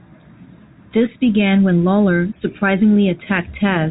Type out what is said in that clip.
This began when Lawler surprisingly attacked Tazz